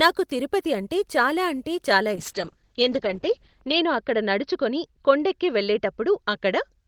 నాకు తిరుపతి అంటే చాలా అంటే చాలా ఇష్టం ఎందుకు అంటే నేను అక్కడ నడుచుకొని కొండఎక్కి వెళ్ళేటప్పుడు అక్కడ